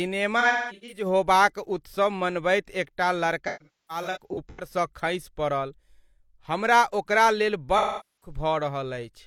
Cinema release होबाक उत्सव मनबैत एकटा लड़का देबालक ऊपरसँ खसि पड़ल। हमरा ओकरा लेल बड़ भऽ रहल अछि।